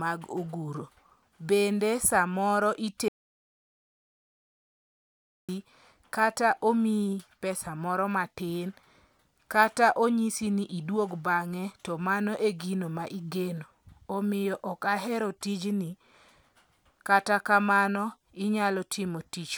mag oguro. Bende samoro itero Kat omiyi pesa moro matin. Kata onyisi ni iduog bang'e to mano e gino ma igeno. Omiyo ok ahero tijni. Kata kamano inyalo timo tich